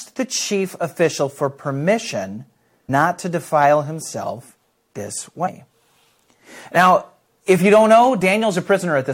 the chief official for permission not to defile himself this way. Now, if you don't know, Daniel's a prisoner at this